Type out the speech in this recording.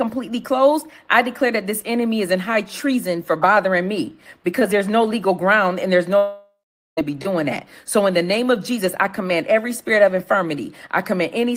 completely closed, I declare that this enemy is in high treason for bothering me because there's no legal ground and there's no to be doing that. So in the name of Jesus, I command every spirit of infirmity. I command any